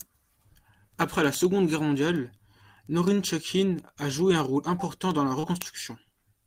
Après la seconde guerre mondiale, Norinchukin a joué un rôle important dans la reconstruction.